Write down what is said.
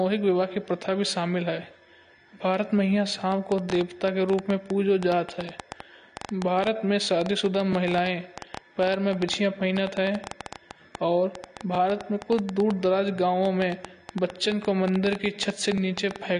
विवाह के प्रथा शामिल है। भारत में शाम को देवता के रूप में पूजा जात है। भारत में शादीशुदा महिलाएं पैरों में बिछिया पहनती हैं। और भारत में दूर दराज गांव में बच्चों को मंदिर की छत से नीचे फेंकने